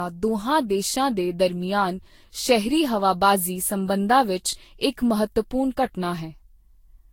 ਦੋਹਾਂ ਦੇਸ਼ਾਂ ਦੇ ਦਰਮਿਆਨ ਸ਼ਹਿਰੀ ਹਵਾਬਾਜ਼ੀ ਸਬੰਧਾਂ ਵਿੱਚ ਇੱਕ ਮਵੱਤਵਪੂਰਨ ਘਟਨਾ ਹੈ।